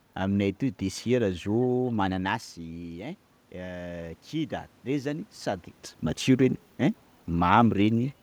Aminay aty toy desera zao mananasy ein! kida, reny zany sady t- matsiro reny, ein! mamy reny,